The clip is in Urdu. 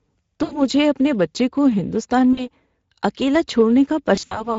تو مجھے اپنے بچے کو ہندوستان اکیلا چھوڑنے کا پچھتاوا